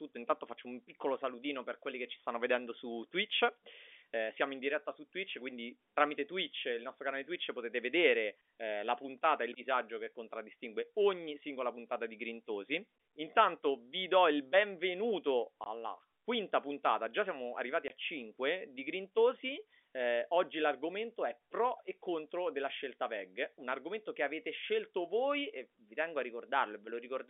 Intanto faccio un piccolo salutino per quelli che ci stanno vedendo su Twitch. Eh, siamo in diretta su Twitch, quindi tramite Twitch, il nostro canale Twitch, potete vedere eh, la puntata e il disagio che contraddistingue ogni singola puntata di Grintosi. Intanto vi do il benvenuto alla quinta puntata, già siamo arrivati a 5 di Grintosi. Eh, oggi l'argomento è pro e contro della scelta VEG, un argomento che avete scelto voi e vi tengo a ricordarlo e ve lo ricorderò